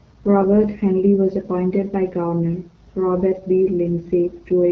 Robert Henley was appointed by Governor, Robert B. Lindsay to a